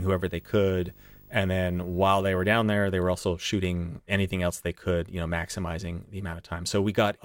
whoever they could, and then while they were down there, they were also shooting anything else they could, you know, maximizing the amount of time. So we got a